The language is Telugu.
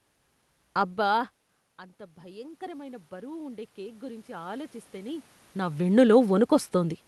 అబ్బా, అంత భయంకరమైన బరువు ఉండే కేక్ గురించి ఆలోచిస్తేనే నా వెన్నులో వణుకొస్తోంది.